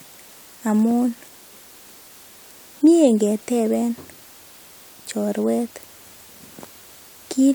amun mie ingeteben chorwet kit